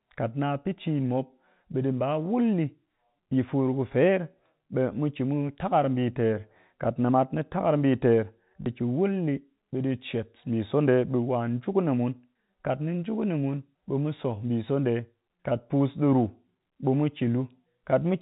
kat na pɨ ciin mop ɗii ba wul ɗii yi fur ku fer, ɓe mu ki mu takar mbii ter, kat nimat ni takar mbii ter ɗi ki wul ɓe ɗii cet mbii so ndee ɓe ɗi wa nji ku ni mun, kat ni nji ku ni mun ɓe mu so mbii so ndee kat puus ɗi ruu ɓe mu ki lu, kat mu